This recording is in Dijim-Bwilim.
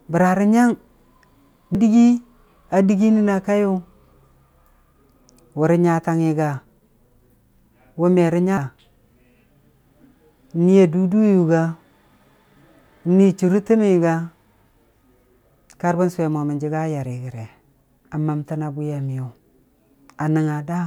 Bərə rə nyang dɨgii, a dɨgii nəna kaiyʊ, wʊ rə nyatang. ngi ga, wʊ me tə nyatangngi n'niya duu- duwiyʊ-ga, n'ni chuurə təmmi ga, kar hən sʊwe mo mən jəga yari rə ge, n'mərtəna bwiya miyʊ, a nəngnga da